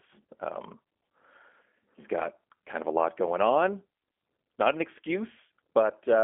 Um, he's got kind of a lot going on. Not an excuse, but